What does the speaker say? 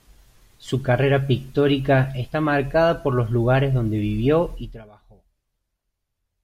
Su carrera pictórica está marcada por los lugares donde vivió y trabajó.